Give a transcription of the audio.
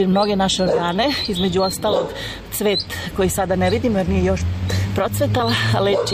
mnoge naše organe, između ostalog cvet koji sada ne vidimo jer nije još procvetala, leči